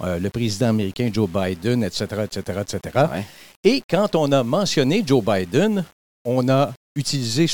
le président américain Joe Biden, etc., etc., etc. Et quand on a mentionné Joe Biden, on a utilisé